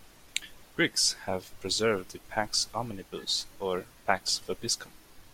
Greeks have preserved the "Pax omnibus" or "Pax vobiscum".